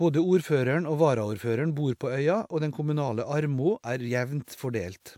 Både ordføreren og varaordføreren bor på øya, og den kommunale armod er jevnt fordelt.